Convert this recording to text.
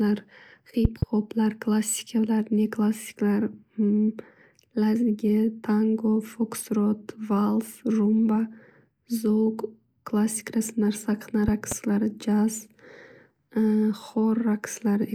hip hoplar, klassikalar, neklassikalar, lazgi, tango, foksrod, vals, rumba, zouk, klassik rasmlar, sahna raqslari, jazz, xo'r raqslari,